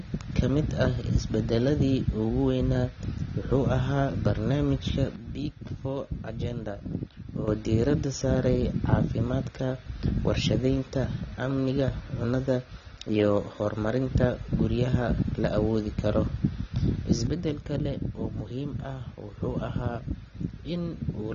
ka mid ah isbedelladii ugu weynaa wuxuu ahaa barnaamijka Big Four Agenda oo diiradda saarayay caafimaadka, warshadeynta, amniga cunnada, iyo horumarinta guryaha la awoodi karo. Isbedel kale oo muhiim ah wuxuu ahaa in uu